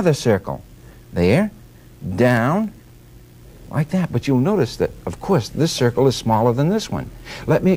circle. There, down, like that. But you'll notice that, of course, this circle is smaller than this one. Let me